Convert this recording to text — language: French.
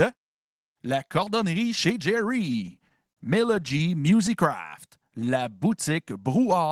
de La cordonnerie chez Jerry, Melody Musicraft, la boutique Brouhaha,